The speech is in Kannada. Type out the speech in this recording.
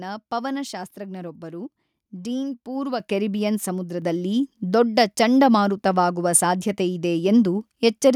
ಪವನಶಾಸ್ತ್ರಜ್ಞರೊಬ್ಬರು, ಡೀನ್ ಪೂರ್ವ ಕೆರಿಬಿಯನ್ ಸಮುದ್ರದಲ್ಲಿ ದೊಡ್ಡ ಚಂಡಮಾರುತವಾಗುವ ಸಾಧ್ಯತೆಯಿದೆ ಎಂದು